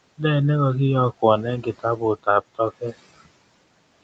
Ne nekagiyokwon eng kitabutab toget